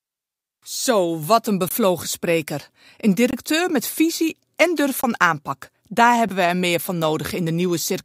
Zo, wat een bevlogen spreker. Een directeur met visie en durf van aanpak. Daar hebben we er meer van nodig in de nieuwe